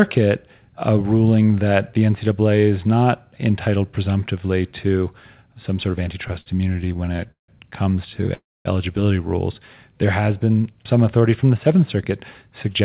Circuit a ruling that the NCAA is not entitled presumptively to some sort of antitrust immunity when it comes to eligibility rules. There has been some authority from the Seventh Circuit